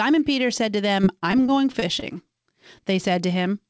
Simon Peter said to them, I'm going fishing. They said to him,